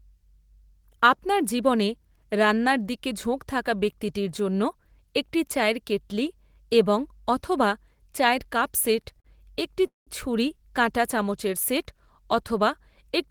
আপনার জীবনে রান্নার দিকে ঝোঁক থাকা ব্যক্তিটির জন্য একটি চায়ের কেটলি এবং অথবা চায়ের কাপ সেট, একটি ছুরি কাঁটা চামচের সেট অথবা একটি